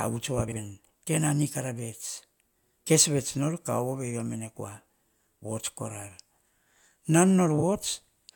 tavuts voaveni, nikara vets, kes vets nor kauvo veiva me kua. Vuts korair, bon panor vuts